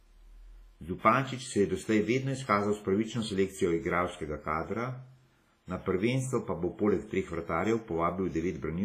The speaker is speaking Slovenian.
Zupančič se je doslej vedno izkazal s pravično selekcijo igralskega kadra, na prvenstvo pa bo poleg treh vratarjev povabil devet